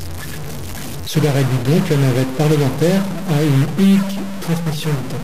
Cela réduit donc la navette parlementaire à une unique transmission du